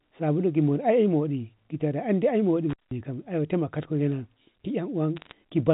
sabulu gid mudi ae mudi gita ka andi ae moɗine ki yan uwa ki